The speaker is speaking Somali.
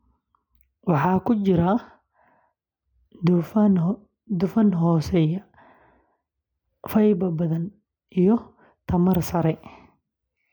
Waxaa ku jira dufan hooseeya, fiber badan, iyo tamar sare,